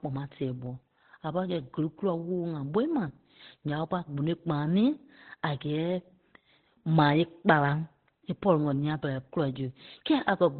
kpɔŋ maa tɛɛi bɔ́. a pâi kɛ́i gíli kula woo ŋa ɓói ma, ǹya ɓé pâi gbonôi kpaaŋ ni a gɛ́ɛ ma é kpalaŋ é pɔ̂ri ŋɔ nîa pɛlɛɛi kulâi zu. Kɛ́ɛ a kɛ̀